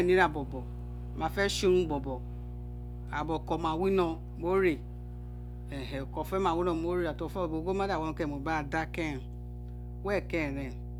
ni ira bobo mo ma fe se urun bobo tea bobo oko wa wino ogolo ma da wino ti ode ee wino ogho ma da winowo ba ghan da keren were keren ren